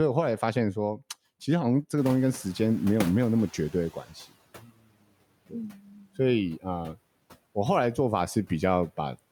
以我后来发现说，其实好像这个东西跟时间没有没有那么绝对的关系，嗯，对，所以啊。我后来做法是比较把